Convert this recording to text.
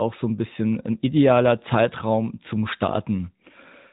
auch so ein bisschen ein idealer Zeitraum zum Starten.